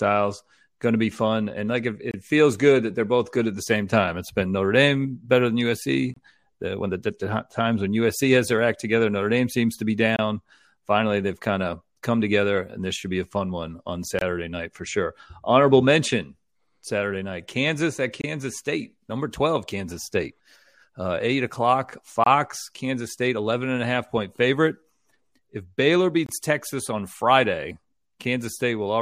styles going to be fun, and like it, it, feels good that they're both good at the same time. It's been Notre Dame better than USC. The, when the, the, the times when USC has their act together, Notre Dame seems to be down. Finally, they've kind of come together, and this should be a fun one on Saturday night for sure. Honorable mention Saturday night Kansas at Kansas State, number 12, Kansas State. Uh, 8 o'clock, Fox, Kansas State, 11 and a half point favorite. If Baylor beats Texas on Friday, Kansas State will